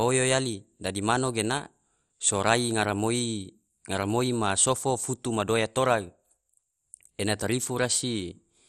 oyo yali dadi mano gena, sorai ngaramoi ma sofo futu madoya tora ena tarifu rasi